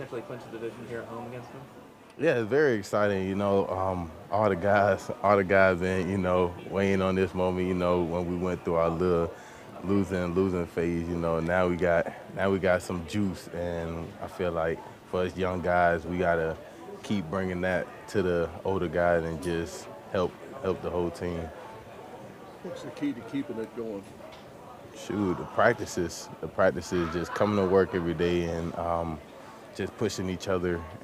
potentially clinch the division here at home against them? Yeah, very exciting. You know, um, all the guys, all the guys, and you know, weighing on this moment. You know, when we went through our little losing, losing phase. You know, now we got, now we got some juice, and I feel like for us young guys, we gotta keep bringing that to the older guys and just help, help the whole team. What's the key to keeping it going? Shoot, the practices, the practices, just coming to work every day and um, just pushing each other